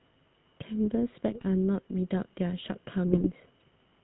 Canvas bags are not without their shortcomings